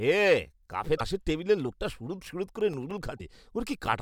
ক্যাফেতে পাশের টেবিলের লোকটা সুড়ুৎ সুড়ুৎ করে নুডল খাচ্ছে। ওর কি